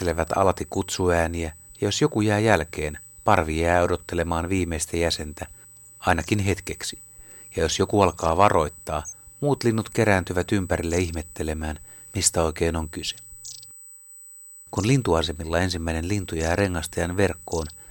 päästelevät alati kutsuääniä, ja jos joku jää jälkeen, parvi jää odottelemaan viimeistä jäsentä, ainakin hetkeksi. Ja jos joku alkaa varoittaa, muut linnut kerääntyvät ympärille ihmettelemään, mistä oikein on kyse. Kun lintuasemilla ensimmäinen lintu jää rengastajan verkkoon,